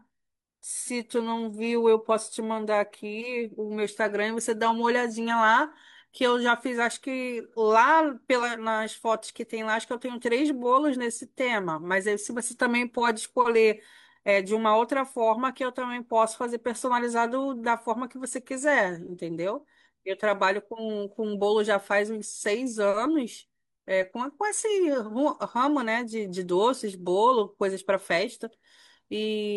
Se tu não viu, eu posso te mandar aqui o meu Instagram e você dá uma olhadinha lá, que eu já fiz, acho que lá pela, nas fotos que tem lá, acho que eu tenho três bolos nesse tema. Mas aí, se você também pode escolher é, de uma outra forma, que eu também posso fazer personalizado da forma que você quiser, entendeu? Eu trabalho com, com um bolo já faz uns seis anos, é, com, com esse ru- ramo, né, de, de doces, bolo, coisas para festa. e